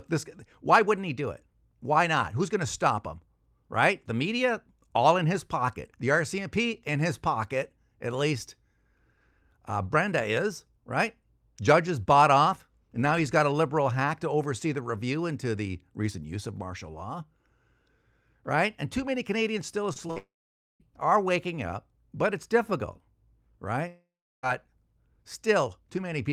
this. Why wouldn't he do it? Why not? Who's going to stop him? Right? The media, all in his pocket. The RCMP in his pocket. At least uh, Brenda is right. Judges bought off, and now he's got a liberal hack to oversee the review into the recent use of martial law right? And too many Canadians still asleep. are waking up, but it's difficult, right? got still too many